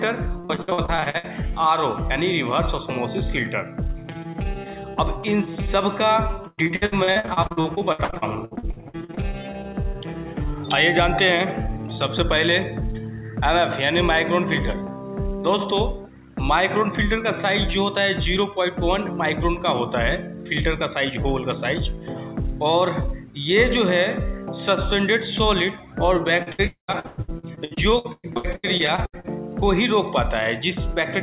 filter और चौथा है आर ओ यानी रिवर्स ऑस्मोसिस फिल्टर अब इन सब का डिटेल मैं आप लोगों को बताता हूँ आइए जानते हैं सबसे पहले एम एफ यानी माइक्रोन फिल्टर दोस्तों माइक्रोन फिल्टर का साइज जो होता है 0.1 माइक्रोन का होता है फिल्टर का साइज होल का साइज और ये जो है सस्पेंडेड सॉलिड और बैक्टीरिया जो बैक्टीरिया को ही रोक पाता है जिस बैक्टीरिया